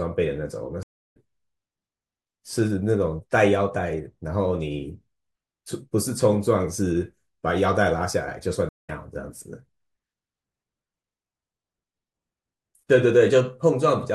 装备的那种，我们是那种带腰带，然后你冲不是冲撞，是把腰带拉下来就算 down 这样子。对对对，就碰撞比较